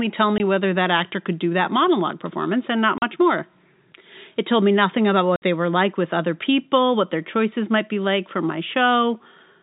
tell me whether that actor could do that monologue performance and not much more. It told me nothing about what they were like with other people, what their choices might be like for my show.